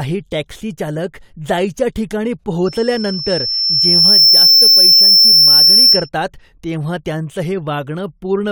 काही टॅक्सी चालक जायच्या ठिकाणी पोहोचल्यानंतर जेव्हा जास्त पैशांची मागणी करतात तेव्हा त्यांचं हे वागणं पूर्णपणे